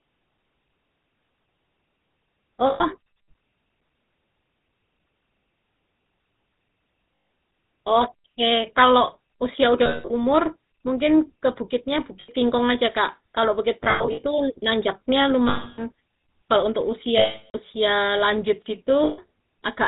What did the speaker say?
Oh, oke. Kalau usia udah berumur, mungkin ke bukitnya Bukit Kingkong aja, Kak. Kalau Bukit Perahu itu nanjaknya lumayan kalau untuk usia usia lanjut gitu agak